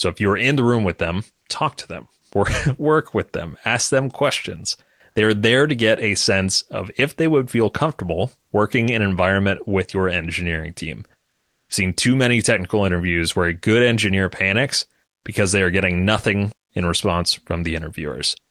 So if you're in the room with them, talk to them, work with them, ask them questions. They're there to get a sense of if they would feel comfortable working in an environment with your engineering team. I've seen too many technical interviews where a good engineer panics because they are getting nothing in response from the interviewers.